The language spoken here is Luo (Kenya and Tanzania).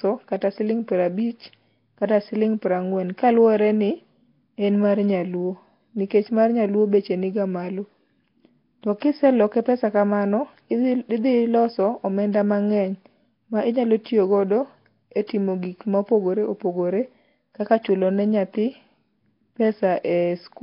kata siling' prabich kata siling' prang'wen kaluwore ni en mar nyaluo nikech mar nyaluo beche ni ga malo. To kiseloke pesa kamano, idhi loso omenda mang'eny ma inyalo tiyogodo e timo gik mopogore opogore kaka chulo ne nyathi pesa e skul